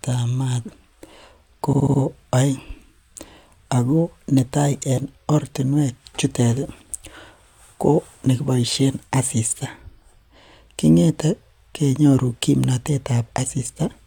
maat ko aeng. Ako netai en ortinuek chetet ih ko nekiboisien asista. Kong'ete kenyoru kimnatetab asista